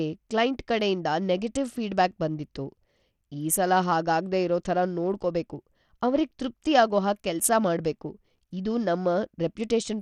Client ಕಡೆಯಿಂದ negative feedback ಬಂದಿತ್ತು. ಈ ಸಲ ಹಾಗಾಗ್ದೇ ಇರೋ ಥರ ನೋಡ್ಕೊಬೇಕು, ಅವ್ರಿಗ್ ತೃಪ್ತಿಯಾಗೋ ಹಾಗ್‌ ಕೆಲ್ಸ ಮಾಡ್ಬೇಕು, ಇದು ನಮ್‌ ರೆಪ್ಯುಟೇಷನ್‌